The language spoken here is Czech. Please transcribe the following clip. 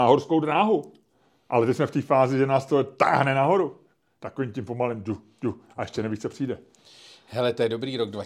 horskou dráhu. Ale teď jsme v té fázi, že nás to táhne nahoru. Takovým tím pomalým du, du. A ještě nevíš, co přijde. Hele, to je dobrý rok